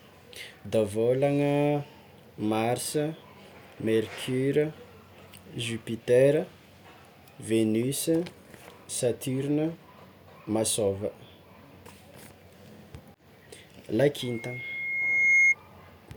Davôlagna, marsa, mercura, jupitera, venus, saturne, masôva, lakintagna.